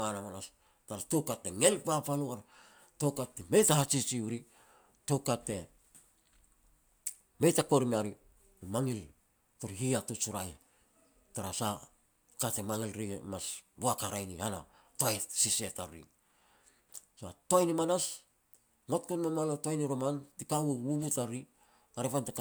hamanas tar toukat te ngel papal uar, toukat ti mei ta hajiji u ri, toukat te mei ta kuer mea ri. U mangil turu hihatuj u raeh, tara sah ka te mangil riri e mas boak haraeh ni han a toai sisia i tariri. So a toai ni manas ngok gon me mua lo a toai ni roman, ti ka u bubu tariri tara pal te ka